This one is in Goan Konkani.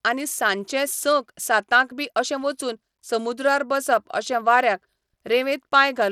आनी सांजचें संक सातांक बी अशें वचून समुद्रार बसप अशें वाऱ्याक, रेवेंत पांय घालून,